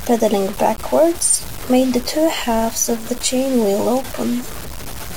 Pedalling backwards made the two halves of the chain wheel open.